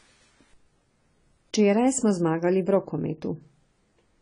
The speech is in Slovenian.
Včeraj smo zmagali v rokometu.